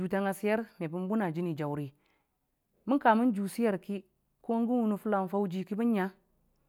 jutang a swe mebən bʊna jəni jauri mən ka mən jurə swerki ko gən wune fula fan ji ki bən nga